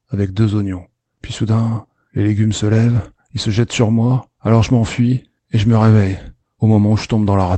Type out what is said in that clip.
avec deux oignons. Puis soudain, les légumes se lèvent, ils se jettent sur moi, alors je m'enfuis et je me réveille au moment où je tombe dans la